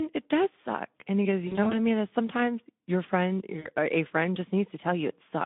it does suck. And he goes, you know what, Amanda? Sometimes your friend, your, uh, a friend just needs to tell you it sucks